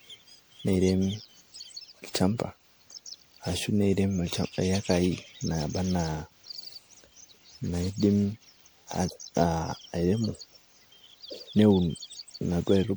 neremi olchamba ashu neirem ekai naaba anaa naidim airemo neun inaduo